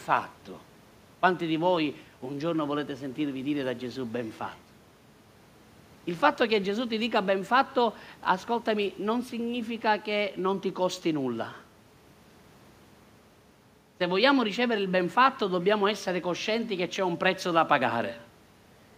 fatto. Quanti di voi un giorno volete sentirvi dire da Gesù ben fatto? Il fatto che Gesù ti dica ben fatto, ascoltami, non significa che non ti costi nulla. Se vogliamo ricevere il ben fatto dobbiamo essere coscienti che c'è un prezzo da pagare.